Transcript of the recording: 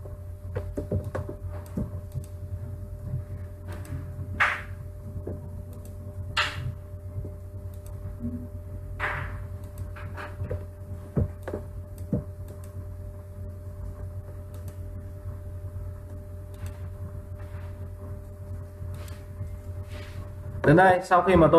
đến đây sau khi mà tôi